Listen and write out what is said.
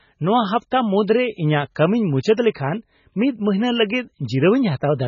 ᱱᱚᱣᱟ ᱦᱟᱯᱛᱟ ᱢᱩᱫᱨᱮ ᱤᱧᱟᱜ ᱠᱟᱹᱢᱤᱧ ᱢᱩᱪᱟᱹᱫ ᱞᱮᱠᱷᱟᱱ ᱢᱤᱫ ᱢᱟᱹᱱᱦᱟᱹ ᱞᱟᱹᱜᱤᱫ ᱡᱤᱨᱟᱹᱣᱤᱧ ᱦᱟᱛᱟᱣ